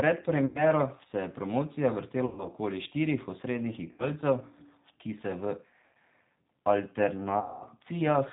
pred premiero se je promocija vrtela okoli štirih osrednjih igralcev, ki se v alternacijah